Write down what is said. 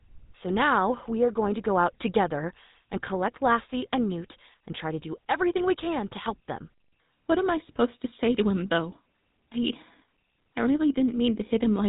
So now we are going to go out together and collect Lassie and Newt and try to do everything we can to help them. What am I supposed to say to him, though? I. I really didn't mean to hit him like